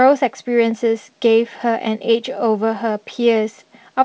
girl's experiences gave her an edge over her peers of